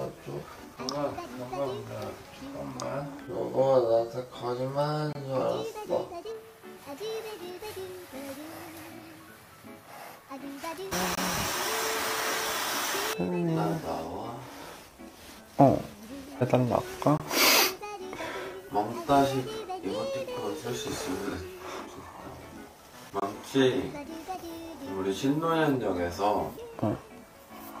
잠깐 만 잠깐만 여보 나한테 거짓말 하는 줄 알아 어 해달라 할까? 멍따시 이모티콘 쓸 수 있으면 망치 우리 신노현역에서 어.